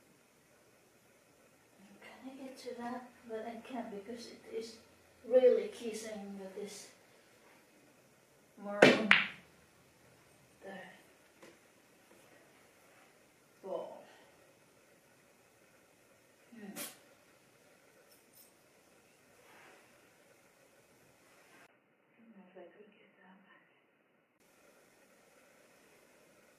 Can I get to that? But I can't because it is this maroon the ball. Hmm. if I could get that back.